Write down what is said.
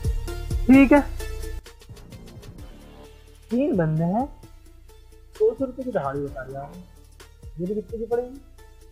ठीक है तीन बंदे हैं दो सौ रुपये की दिहाड़ी बता रहा हूँ मेरी कितने की पड़ेगी